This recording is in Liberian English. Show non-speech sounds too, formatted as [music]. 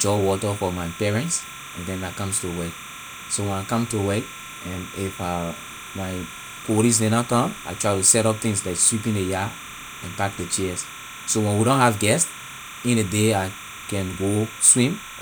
draw water for my parents and then I comes to work. so when I come to work and if [hesitation] my colleague neh na come I try to set up things like sweeping ley yard and park ley chairs so when we don’t have guest in ley day I can go swim